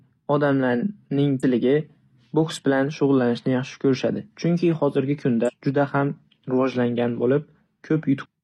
odamlar-ning ko'pchiligi boks bilan shug'ullanishni yaxshi ko'rishadi, chunki hozirgi kunda juda ham rivojlangan bo'lib ko'p